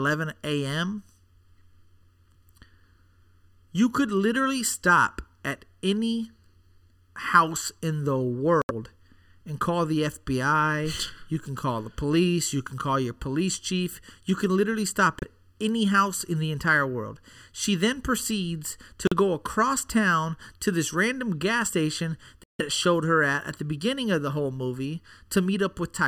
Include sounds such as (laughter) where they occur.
11 a.m. You could literally stop at any house in the world and call the FBI (laughs) You can call the police. You can call your police chief. You can literally stop at any house in the entire world. She then proceeds to go across town to this random gas station that it showed her at at the beginning of the whole movie to meet up with